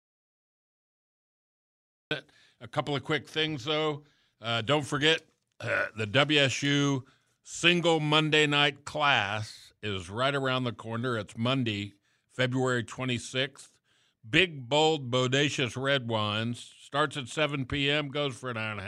minute. A couple of quick things, though. Uh, don't forget uh, the WSU single Monday night class is right around the corner. It's Monday, February 26th big, bold, bodacious red wines. Starts at 7 p.m., goes for an hour and a